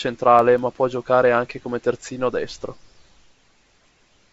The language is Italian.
centrale, ma può giocare anche come terzino destro.